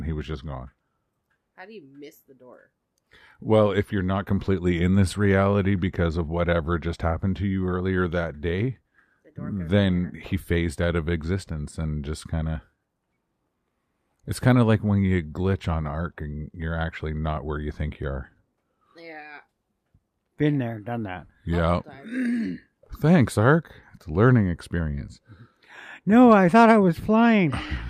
he was just gone. How do you miss the door? Well, if you're not completely in this reality because of whatever just happened to you earlier that day, the then he phased out of existence and just kind of. It's kind of like when you glitch on Arc and you're actually not where you think you are. Yeah. Been there, done that. Yeah. Thanks, Arc. It's a learning experience. No, I thought I was flying.